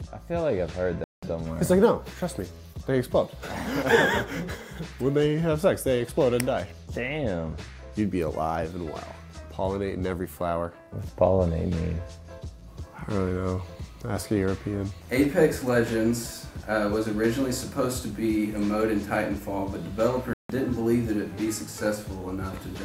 I feel like I've heard somewhere. It's like, no, trust me, they explode. when they have sex, they explode and die. Damn. You'd be alive and well. Pollinating every flower. What's pollinate mean? I don't really know. Ask a European. Apex Legends uh, was originally supposed to be a mode in Titanfall, but developers didn't believe that it'd be successful enough to